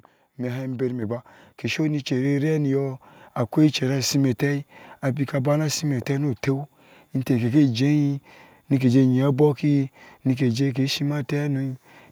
ni ha bema ba ke sunu icher nireneyɔɔ akwai icher ashini teh abeka ba na shimi eteh nutaih iteh jeyir ke gai jen jeh nyan abɔɔkir nike jeh ke shimi tahɛnu